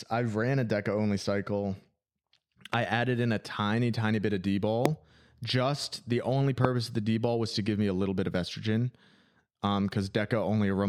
I've ran a DECA only cycle. I added in a tiny, tiny bit of D-bol. Just the only purpose of the D-bol was to give me a little bit of estrogen because um, DECA only